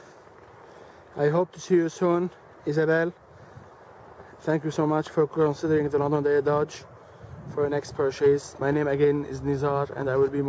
I hope to see you soon, Isabel. Thank you so much for considering the Londonderry Dodge for your next purchase. My name again is Nizar and I will be